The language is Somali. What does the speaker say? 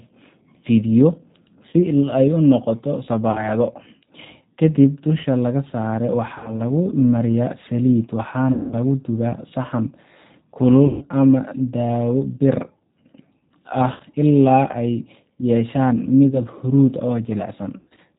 fidiyo si ay u noqoto sabaayado. Kadib, dusha sare waxaa lagu mariyaa saliid, waxaana lagu dubaa saxan kulul ama daawo bir ah ilaa ay ka yeeshaan midab huruud ah oo jilicsan.